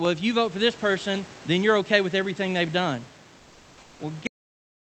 well, if you vote for this person, then you're okay with everything they've done. Well, guess